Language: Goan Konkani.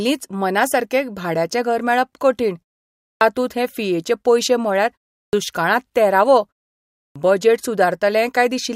पयलींच मनासारकें भाड्याचें घर मेळप कठीण, तातूंत हे फियेचे पयशे म्हळ्यार दुश्काळांत तेरावो. बजेट सुदारतलें काय दिशिल्लें